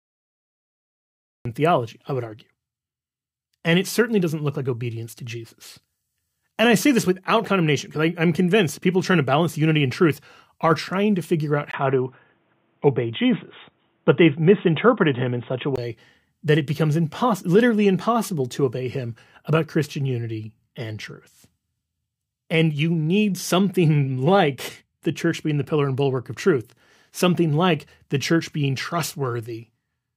and theology, I would argue. And it certainly doesn't look like obedience to Jesus. And I say this without condemnation, because I'm convinced people trying to balance unity and truth are trying to figure out how to obey Jesus. But they've misinterpreted him in such a way that it becomes impos- literally impossible to obey him about Christian unity and truth. And you need something like the church being the pillar and bulwark of truth something like the church being trustworthy